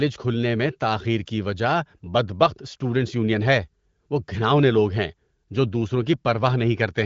کھلنے میں تاخیر کی وجہ بدبخت اسٹوڈنٹس یونین ہے، وہ گھناؤنے لوگ ہیں جو دوسروں کی پرواہ نہیں کرتے